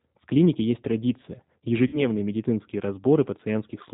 В клинике есть традиция – ежедневные медицинские разборы пациентских